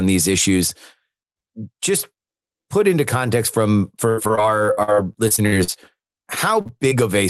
these issues, just put into context from for for our our listeners how big of a